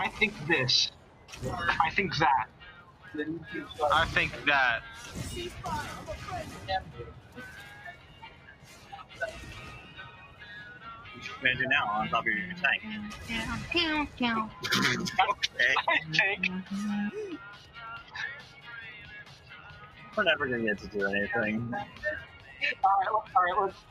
I think this. I think that. I think that. You should land now on top of your tank. okay. My tank. We're never gonna get to do anything. Alright, alright, let's.